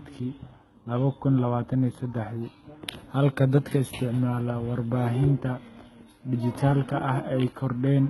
sanadkii laba kun iyo labatan sedex halka dadka isticmaala warbaahinta dhijitaalka ah ay kordheen